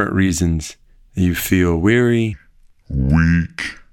reasons. You feel weary, weak.